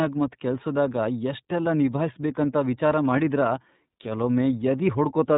ಮತ್ ಕೆಲ್ಸದಾಗ ಯಷ್ಟೆಲ್ಲಾ ನಿಭಾಯ್ಸ್ಬೇಕಂತ ವಿಚಾರ ಮಾಡಿದ್ರ ಕೆಲೊಮ್ಮೆ ಯದಿ ಹೊಡ್ಕೊತದ.